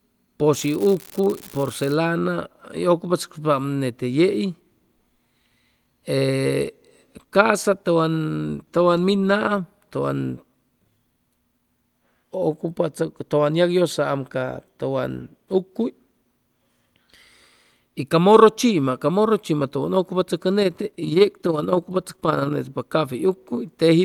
Pushiu uqcuy porselana hʉy ʉcupachʉcsucpaam nete yei ee ca'sa tʉwan tʉwan minaam tʉwan tʉwan yagyʉsam ca tʉwan uqcuy y ca morro chima ca morro chima tʉwan ʉcupachʉcʉ nete y yeg tʉwan ʉcupachʉcpanam pacafey uqcuy teji